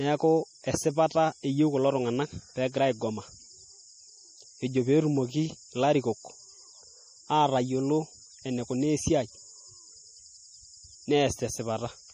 neeku esipata eyieu kulo tung'anak pegira aigoma ejo petumoki ilarikok atayiolo enikunaa esiai nees tesipata.